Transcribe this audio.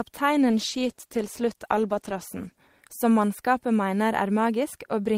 Kapteinen skyt til slutt albatrossen, som mannskapet meiner er magisk og